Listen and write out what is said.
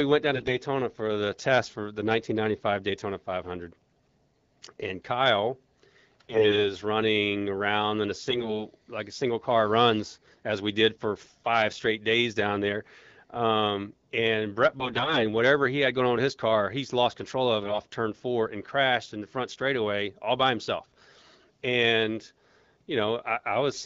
went down to Daytona for the test for the 1995 Daytona 500. And Kyle is running around in a single, like a single car runs, as we did for five straight days down there. Um, and Brett Bodine, whatever he had going on in his car, he's lost control of it off turn four and crashed in the front straightaway all by himself. And, you know, I, I was